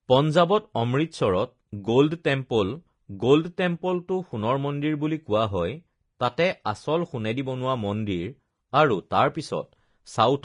পঞ্জাৱত অমৃতসৰত gold temple, gold টেম্প'লটো সোণৰ মন্দিৰ বুলি কোৱা হয় তাতে আচল সোণেদি বনোৱা মন্দিৰ আৰু তাৰপিছত ছাউথত